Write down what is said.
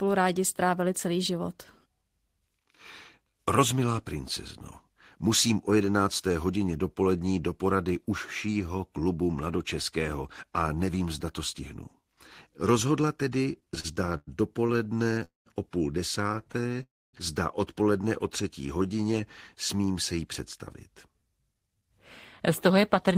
rádi strávili celý život. Rozmilá princezno, musím o 11. hodině dopolední do porady užšího klubu mladočeského a nevím, zda to stihnu. Rozhodla tedy, zda dopoledne o půl desáté, zda odpoledne o třetí hodině, smím se jí představit. Z toho je patrný